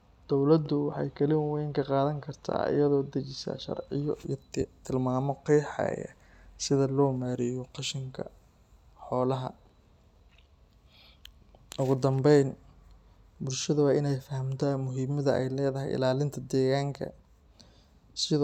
Dowladdu waxay kaalin weyn ka qaadan kartaa iyadoo dejisa sharciyo iyo tilmaamo qeexaya sida loo maareeyo qashinka xoolaha. Ugu dambeyn, bulshada waa inay fahamtaa muhiimadda ay leedahay ilaalinta deegaanka,